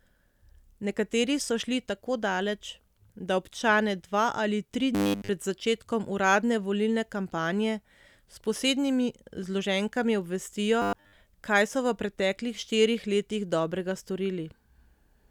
Nekateri so šli tako daleč, da občane dva ali tri dni pred začetkom uradne volilne kampanje s posebnimi zloženkami obvestijo, kaj so v preteklih štirih letih dobrega storili.